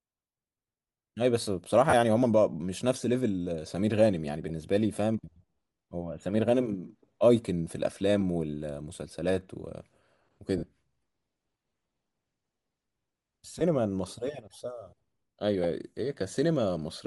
اي بس بصراحه يعني هم بقى مش نفس ليفل آه، سمير غانم يعني بالنسبه لي فاهم هو سمير غانم ايكن في الافلام والمسلسلات و- وكده السينما المصرية نفسها ايوه أيوة. ايه كسينما مصرية